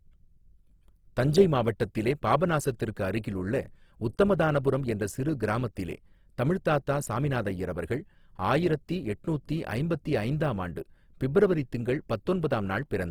தஞ்சை மாவட்டத்திலே பாபநாசத்திற்கு அருகில் உள்ள உத்தமதானபுரம் என்ற சிறு கிராமத்திலே தமிழ்த் தாத்தா சாமிநாதய்யர் அவர்கள் ஆயிரத்தி எட்னூத்தி ஐம்பத்தி ஐந்தாம் ஆண்டு பிப்ரவரித் திங்கள் பத்தொன்பதாம் நாள்